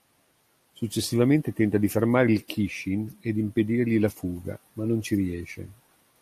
Successivamente tenta di fermare il Kishin ed impedirgli la fuga, ma non ci riesce.